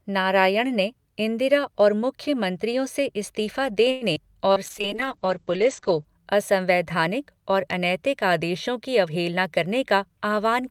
नारायण ने इंदिरा और मुख्यमंत्रियों से इस्तीफा देने और सेना और पुलिस को असंवैधानिक और अनैतिक आदेशों की अवहेलना करने का आह्वान